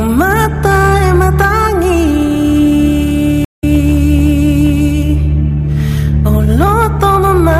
my